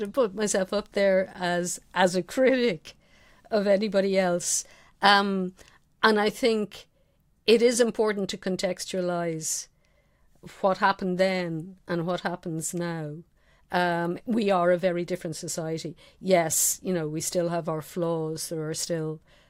of put myself up there as as a critic of anybody else. Um, and I think it is important to contextualize what happened then and what happens now. Um, we are a very different society. Yes, you know, we still have our flaws. There are still